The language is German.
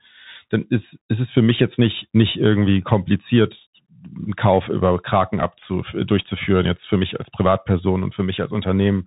dann ist, ist es für mich jetzt nicht, nicht irgendwie kompliziert, einen Kauf über Kraken durchzuführen, jetzt für mich als Privatperson und für mich als Unternehmen.